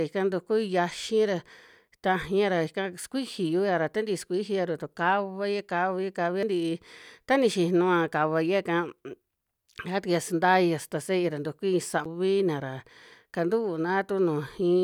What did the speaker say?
ra ika ntukui yiaxi ra tajaia ra ika, skuijiyu'ya ra ta ntii sukijia ra vitu kavaia, kavaia, kavaia tantii, ta nixinua kavaia'ka xia tukuia sntaia sata se'ei ra, ntukui iin sama suviina ra, kantuuna a tu nu iin